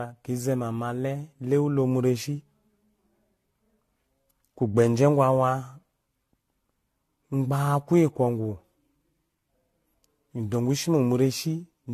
male la ewulo mu réshi kugbeze ugwu awa gba kuye kwɔagu mi do gu shimo mu réshi